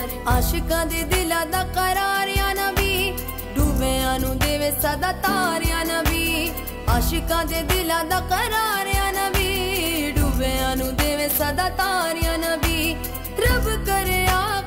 सारे आशिका दे दिला दा करार या नबी ਡੁੱਬਿਆਂ ਨੂੰ ਦੇਵੇ ਸਦਾ ਤਾਰਿਆ ਨਬੀ ਆਸ਼ਿਕਾਂ ਦੇ ਦਿਲਾਂ ਦਾ ਕਰਾਰਿਆ